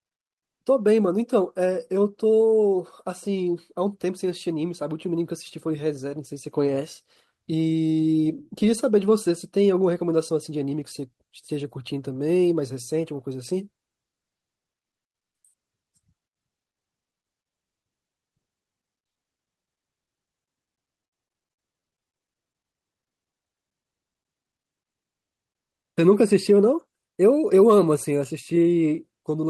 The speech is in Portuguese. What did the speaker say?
Tô bem, mano. Então, é, eu tô, assim, há um tempo sem assistir anime, sabe? O último anime que eu assisti foi Re:Zero, não sei se você conhece. E queria saber de você, se tem alguma recomendação, assim, de anime que você esteja curtindo também, mais recente, alguma coisa assim? Você nunca assistiu, não? Eu, eu amo, assim, eu assisti quando